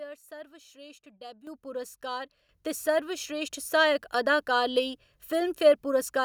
सर्वश्रेश्ठ डेब्यू पुरस्कार ते सर्वश्रेश्ठ सहायक अदाकार लेई फिल्मफेयर पुरस्कार